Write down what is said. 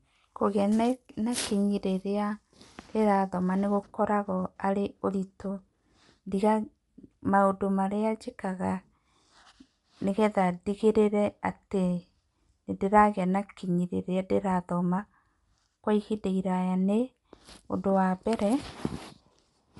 Kũgĩa nĩ na kinyi rĩrĩa ndĩrathoma nĩ gũkoragwo arĩ ũritũ, ndiga, maũndũ marĩa njĩkaga nĩ getha ndigĩrĩre atĩ nĩ ndĩragĩa na kinyi rĩrĩa ndĩrathoma, kwa ihinda iraya nĩ, ũndũ wa mbere,